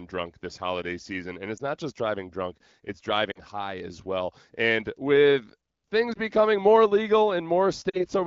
drunk this holiday season. And it's not just driving drunk, it's driving high as well. And with things becoming more legal in more states over